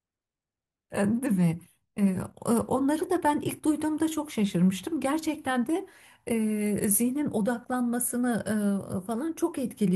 E, Değil mi? E, o- onları da ben ilk duyduğumda çok şaşırmıştım. Gerçekten de e, zihnin odaklanmasını e, falan çok etkiliyor